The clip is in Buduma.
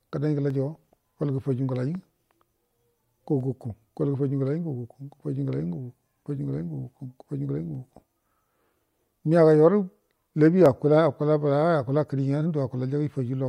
ngəlai jo gol gəfaju ngəlai ngə ga guku gol gəfaju ngəlai nga gu kjukagol gəfaju ngəlai nga gu guku gəfaju ngəlau nga gu guku imarə labi akala akula kəri ngama ifaju